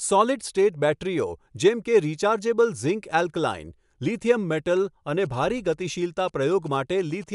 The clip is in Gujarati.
સોલિડ સ્ટેટ બૅટરીઓ જેમ કે rechargeable zinc alkaline, lithium metal અને ભારે ગતિશીલતા પ્રયોગ માટે લિ